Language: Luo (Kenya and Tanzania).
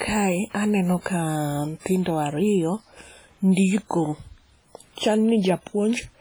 kae aneno ka nyithindo ariyo ndiko. Chalni japuonj